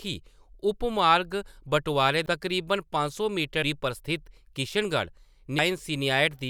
उपमार्ग बटोआरै तकरीबन पंज सौ मीटर दूरी पर स्थित किशनगढ़ नेफेलाइन सीनाइट दी